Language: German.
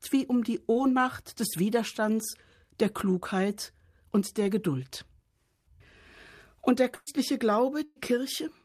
wie um die Ohnmacht des Widerstands, der Klugheit und der Geduld. Und der christliche Glaube, die Kirche?